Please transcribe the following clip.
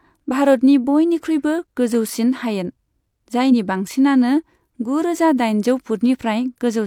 भारतनि बयनिख्रुइबो गोजौसिन हायेन, जायनि बांसिनानो गुरोजा दाइनजौ फुटनिफ्राय गोजौसिन।